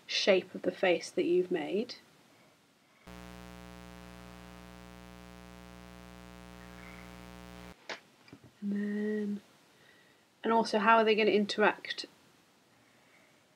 shape of the face that you've made. And then, and also how are they going to interact